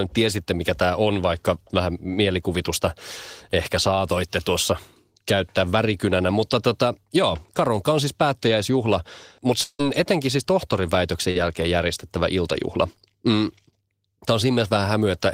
nyt tiesitte, mikä tämä on, vaikka vähän mielikuvitusta ehkä saatoitte tuossa käyttää värikynänä. Mutta tota, joo, Karonka on siis päättäjäisjuhla, mutta on etenkin siis tohtorin väitöksen jälkeen järjestettävä iltajuhla. Mm. Tämä on siinä mielessä vähän hämy, että,